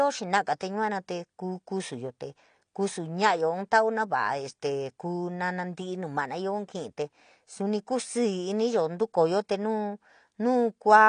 xi naga te yuana te kuu kusuyo te kusu ña’ayo ínn tau navo’a este kuu nana ntii nu manayan kii, te suni kusíí iniyo ntukooyo te